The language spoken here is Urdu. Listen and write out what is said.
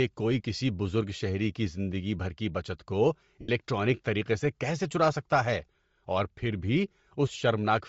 کہ کوئی کسی بزرگ شہری کی زندگی بھر کی بچت کو الیکٹرانک طریقے سے کیسے چرا سکتا ہے اور پھر بھی اس شرمناک